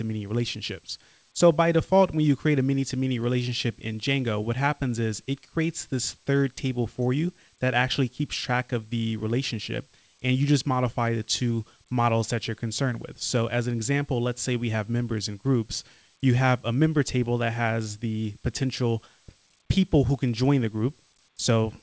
relationships. So by default, when you create a many-to-many relationship in Django, what happens is it creates this third table for you that actually keeps track of the relationship and you just modify the two models that you're concerned with. So as an example, let's say we have members and groups, you have a member table that has the potential people who can join the group, so